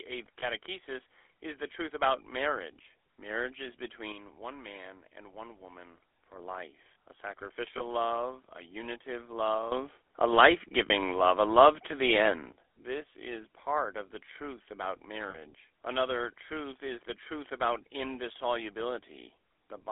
catechesis is the truth about marriage. Marriage is between one man and one woman for life a sacrificial love, a unitive love, a life giving love, a love to the end. This is part of the truth about marriage. Another truth is the truth about indissolubility, the